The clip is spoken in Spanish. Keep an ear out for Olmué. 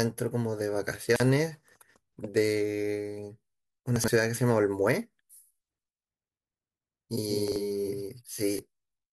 centro como de vacaciones de una ciudad que se llama Olmué. Y sí,